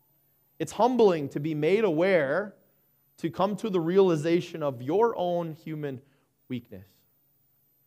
It's humbling to be made aware, to come to the realization of your own human weakness.